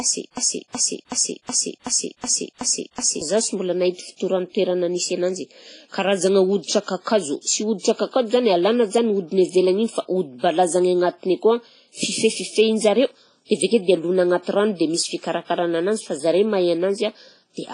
zaho sy mbola nahita fotoran'ny toerana misy ananjy, karazagna hoditra kakazo, sy hoditra kakajo jany alàna jany hodiny avelany iny fa hodi-balaza agny agnatiny akao, fifehifehin-jareo dia avy akeo dia alona agnaty rano dia misy fikarakarana ananzy fa zareo mahay ananzy a dia